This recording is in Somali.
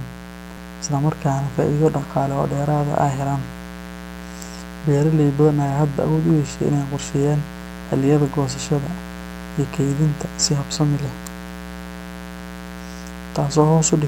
isla markaana faa’iido dhaqaale oo dheeraad ah ay helaan. Beraley badan ayaa hadda awood u yeeshay inay qorsheeyaan xilliyada goosashada iyo kaydinta si habsami leh, taasoo hoos u